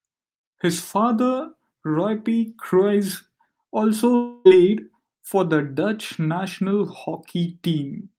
His father Roepie Kruize also played for the Dutch national hockey team.